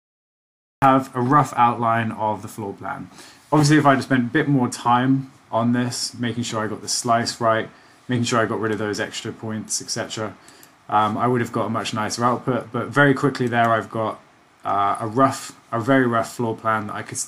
have a rough outline of the floor plan. Obviously, if I'd spent a bit more time on this, making sure I got the slice right, making sure I got rid of those extra points, etc., um, I would have got a much nicer output. But very quickly there, I've got uh, a rough, a very rough floor plan that I could